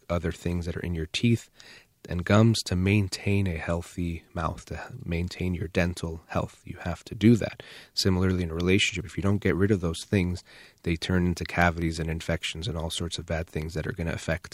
other things that are in your teeth and gums to maintain a healthy mouth, to maintain your dental health. You have to do that. Similarly, in a relationship, if you don't get rid of those things, they turn into cavities and infections and all sorts of bad things that are going to affect